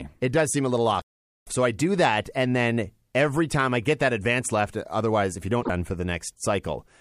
It does seem a little off. So I do that, and then every time I get that advanced left, otherwise, if you don't done for the next cycle.